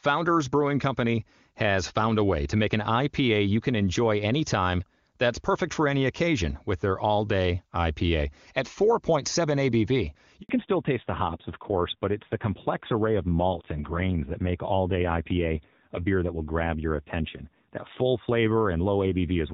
Founders Brewing Company has found a way to make an IPA you can enjoy anytime that's perfect for any occasion with their all day IPA. At 4.7 ABV, you can still taste the hops, of course, but it's the complex array of malts and grains that make all day IPA a beer that will grab your attention. That full flavor and low ABV is